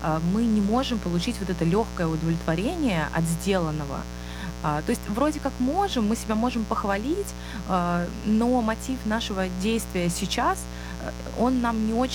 А, мы не можем получить вот это легкое удовлетворение от сделанного. А, то есть вроде как можем, мы себя можем похвалить, а, но мотив нашего действия сейчас, э, он нам не